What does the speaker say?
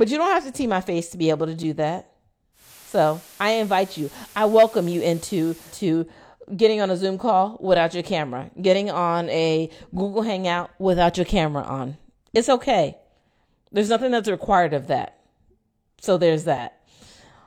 but you don't have to see my face to be able to do that so i invite you i welcome you into getting on a zoom call without your camera getting on a google hangout without your camera on it's okay there's nothing that's required of that so there's that